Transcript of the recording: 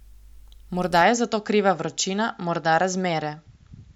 Morda je za to kriva vročina, morda razmere.